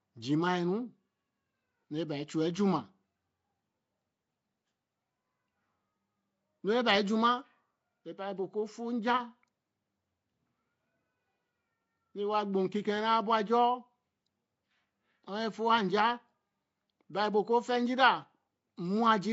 jí ma ru, e beyi re chu wa ju ma wen be ju ma, e baã be ku too nje, re wa gbo ekki ke ra bur ajor, ho ra fo wa nja, ba be ku fejira, nme ajira